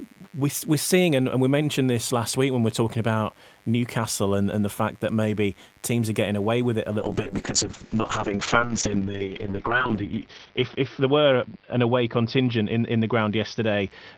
we're, we're seeing, and, we mentioned this last week when we are talking about Newcastle and, and the fact that maybe teams are getting away with it a little bit because of not having fans in the in the ground. If if there were an away contingent in, in the ground yesterday